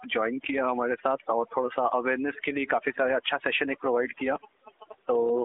join किया हमारे साथ और थोड़ा सा अवेयरनेस के लिए काफ़ी सारे अच्छा सेशन एक प्रोवाइड किया तो